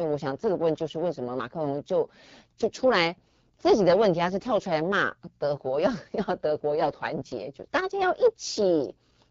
以我想这个部分就是为什么马克龙就就出来自己的问题，他是跳出来骂德国，要要德国要团结，就大家要一起。